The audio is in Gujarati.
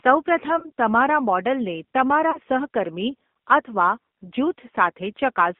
સૌપ્રથમ, તમારા મૉડલને તમારા સહકર્મી અથવા જૂથ સાથે ચકાસો.